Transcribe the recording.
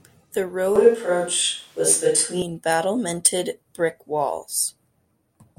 The road approach was between battlemented brick walls.